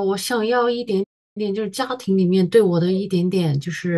我想要一点点，就是家庭里面对我的一点点就是